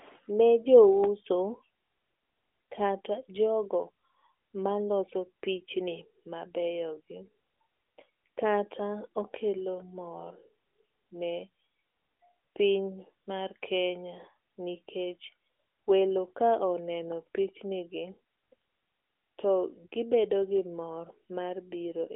nejouso kata jogo maloso pichni mabeyogi. Kata okelo mor ne piny mar Kenya nikech welo ka oneno pichnigi to gibedo gi mor mar biro